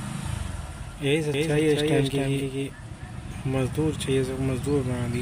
यही सच्चाई है इस टाइम की कि मज़दूर चाहिए सब मज़दूर बना दिया